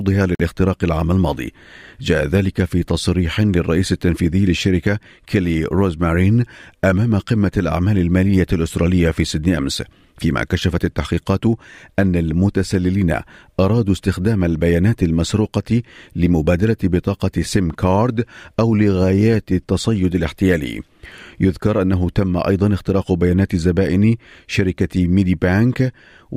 للاختراق العام الماضي جاء ذلك في تصريح للرئيس التنفيذي للشركة كيلي روزمارين أمام قمة الأعمال المالية الأسترالية في سيدني أمس فيما كشفت التحقيقات أن المتسللين أرادوا استخدام البيانات المسروقة لمبادرة بطاقة سيم كارد أو لغايات التصيد الاحتيالي يذكر أنه تم أيضا اختراق بيانات زبائن شركة ميدي بانك